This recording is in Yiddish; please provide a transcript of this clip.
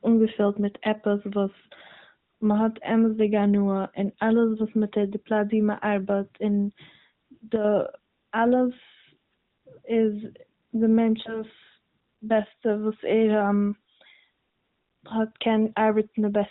אנגעפילט מיט עפעס וואס מ'האט אמת'דיג הנאה אין אלעס וואס מ'טוהט; די פלאץ וואו מען ארבעט, די אלעס איז דער מענטש דאס בעסטע וואס ער קען ארבעטן די בעסטע